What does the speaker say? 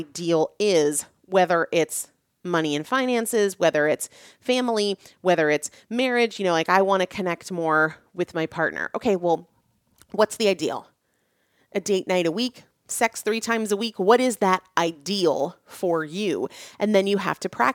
ideal is, whether it's money and finances, whether it's family, whether it's marriage, you know, like I want to connect more with my partner. Okay, well, what's the ideal? A date night a week, sex three times a week. What is that ideal for you? And then you have to practice